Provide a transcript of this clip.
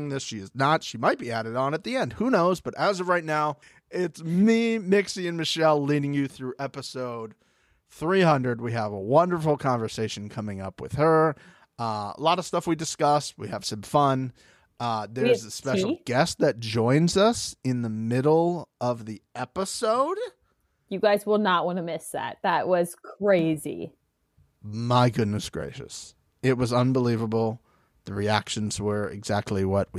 this, she is not. She might be added on at the end. Who knows? But as of right now, it's me, Mixie, and Michele leading you through episode 300. We have a wonderful conversation coming up with her. Uh, a lot of stuff we discuss. We have some fun. Uh, there's a special tea? guest that joins us in the middle of the episode. You guys will not want to miss that. That was crazy. My goodness gracious. It was unbelievable. The reactions were exactly what we